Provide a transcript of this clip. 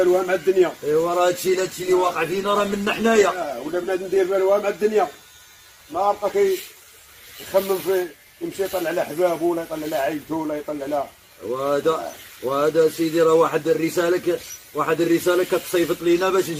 بالوها مع الدنيا ايوا راه هادشي هادشي اللي واقع فينا راه منا حنايا آه. ولا بنادم ديال بالوها مع الدنيا ما بقى كي يخمم في يمشي يطلع على حبابه ولا يطلع على عائلته ولا يطلع على وهذا وهذا سيدي راه واحد الرساله ك... واحد الرساله كتصيفط لينا باش آه،